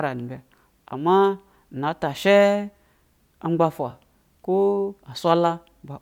nɛ ibɛ, ama nata shɛ amgba pa ko swalla ba